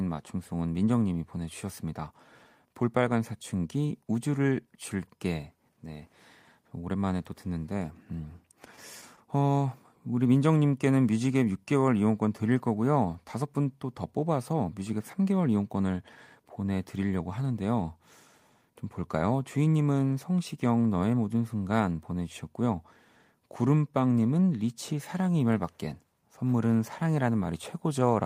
맞춤송은 민정님이 보내주셨습니다. 볼빨간 사춘기 우주를 줄게. 네, 오랜만에 또 듣는데, 음. 어, 우리 민정님께는 뮤직앱 6개월 이용권 드릴 거고요. 다섯 분 또 더 뽑아서 뮤직앱 3개월 이용권을 보내드리려고 하는데요. 좀 볼까요? 주인님은 성시경 너의 모든 순간 보내주셨고요. 구름빵님은 리치 사랑이 말밖엔 선물은 사랑이라는 말이 최고죠라고